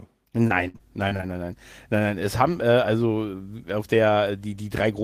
Nein, nein, nein, nein, nein, nein, nein. Es haben äh, also auf der die die drei